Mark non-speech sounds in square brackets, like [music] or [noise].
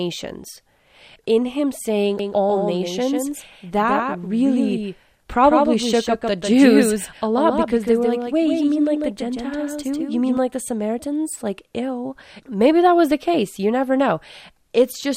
nations." In him saying all nations, that really probably shook up the Jews [laughs] a lot because they were like, wait, you mean like the Gentiles too? You mean like the Samaritans? Like, ew. Maybe that was the case. You never know. It's just